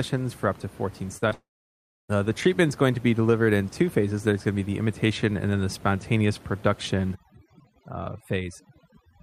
sessions for up to 14 sessions. Uh, the treatment is going to be delivered in two phases there's going to be the imitation and then the spontaneous production uh, phase.